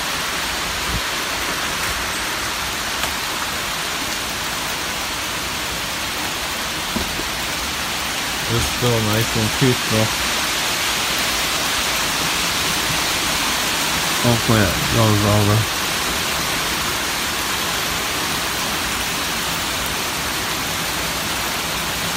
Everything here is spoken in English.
It's still nice and peaceful. Hopefully it goes over.